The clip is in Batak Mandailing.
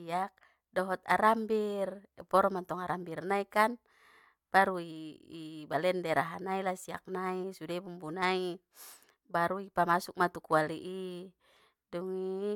ciak, dohot arambir, i poro mantong arambir nai kan, bari i- ibalender aha nai lasiak nai sude bumbu nai, baru i pamasuk ma tu kuali i, dungi,